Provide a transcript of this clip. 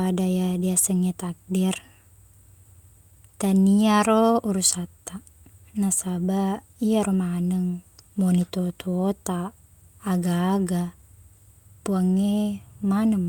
mappuadaya riasengna takdir, taniaro urusattaq. Nasabaq, iyaro maneng, moni tuo-tuotaq, aga-aga, puang e maneng